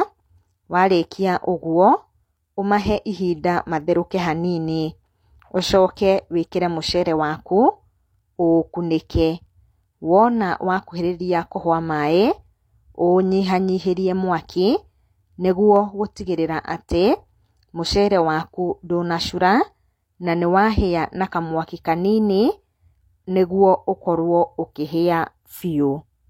warĩkia ũguo ũmahe ihinda matherũke hanini, ũcoke wĩkĩre mũcere waku ũũkunĩke. Wona wakuhĩrĩria kũhũa maĩ, ũũnyihanyihĩrie mwaki, nĩguo gũtigĩrĩra atĩ mũcere waku ndũnacura na nĩ wahĩa na kamwaki kanini, nĩguo ũkorwo ũkĩhĩa biũ.